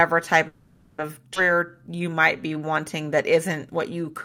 type of career you might be wanting that isn't what you